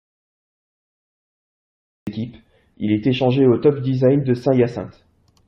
équipe, il est échangé au Top Design de Saint-Hyacinthe.